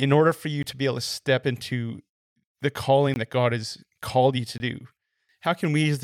in order for you to be able to step into the calling that God has called you to do. How can we as the